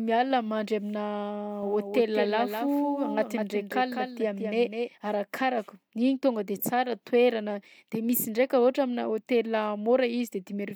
alina mandry aminà hôtel lafo agnatin'ny raika alina aty aminay. Arakaraka, iny tonga de tsara toerana; de misy ndraika ohatra aminà hôtela mora izy de dimy arivo